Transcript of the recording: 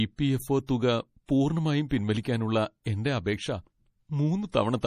EPFO. തുക പൂർണ്ണമായും പിൻവലിക്കാനുള്ള എന്റെ അപേക്ഷ മൂന്ന് തവണ